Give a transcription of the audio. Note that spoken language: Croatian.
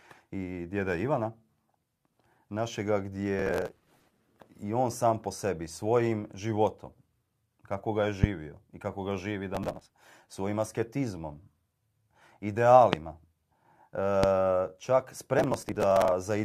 i, djeda Ivana, našega gdje i on sam po sebi, svojim životom, kako ga je živio i kako ga živi dan danas, svojim asketizmom, idealima, čak spremnosti da za